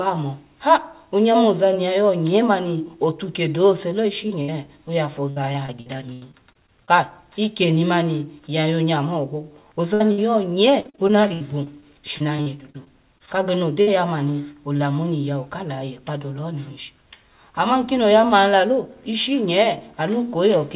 amu ha onyama oza ni yayo nye mani out ke dose lo oya vuza ya hagya dami kai ikyemani iya yo nya mani ogu oza ni yo nye, ona rigbo shini ayeye dudu ka gani ogyo yama ni olemuni iyewu kala ye kpa dole ho neneshi ama ikini oya shinye anu ko ye owo ke